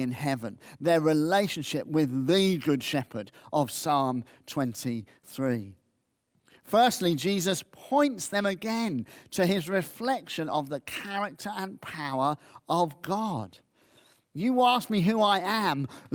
in heaven, their relationship with the Good Shepherd of Psalm 23. Firstly, Jesus points them again to his reflection of the character and power of God. You ask me who I am.